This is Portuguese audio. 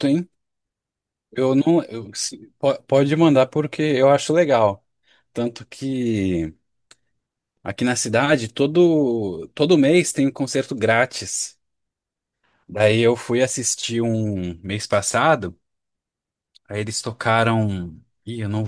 hein? Eu não. eu- se- po- pode mandar porque eu acho legal. Tanto que aqui na cidade, todo, todo mês tem um concerto grátis. Daí eu fui assistir um mês passado, aí eles tocaram. Ih, eu não